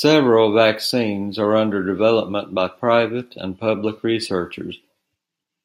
Several vaccines are under development by private and public researchers.